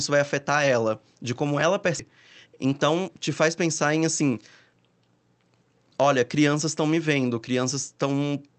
isso vai afetar ela, de como ela percebe Então, te faz pensar em assim: olha, crianças estão me vendo, crianças estão